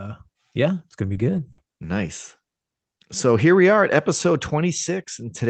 uh, yeah, it's gonna be good. Nice. So here we are at episode 26, and today